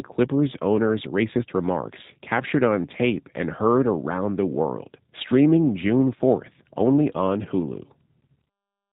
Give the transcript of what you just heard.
Clippers owner's racist remarks captured on tape and heard around the world. Streaming June 4th, only on Hulu.